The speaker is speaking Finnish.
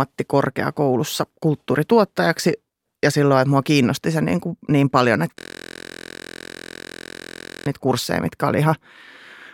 ammattikorkeakoulussa kulttuurituottajaksi ja silloin, että mua kiinnosti se niin, kuin, niin paljon, että niitä kursseja, mitkä oli ihan